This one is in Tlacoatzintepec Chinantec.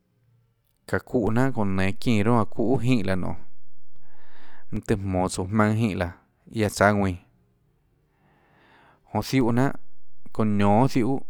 çaã çuúhå jnanhà çonã nenå çínã ronà çuúhãuu jínhã laã nionê mønâ tøhê jmonå tsouã maønâ jínhã laã iâ aã tsáâ ðuinãjonã ziúhã jnanhà çounã nionå ziúhã aã çóâ jnanhà aã çóà jnanhà jínhã laã ziaã jmaønâ aã çaùhà ñanã ziaã jmaønâ taã aã çaùhànonê guioã tsùâ jnanà çonè jnanà jmaønâ jonã guionà jnanà çiáhå jñánã ðuinã çiáhå nínã ðuinã çiúã ðuinã çiúã çounã ðuinã láå tùhå çiúã toúnâ ðuinã chouå tsùnâ